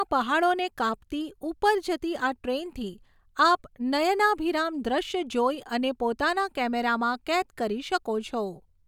પહાડોને કાપતી ઊપર જતી આ ટ્રેનથી આપ નયનાભિરામ દૃશ્ય જોઈ અને પોતાના કેમેરામાં કેદ કરી શકો છો.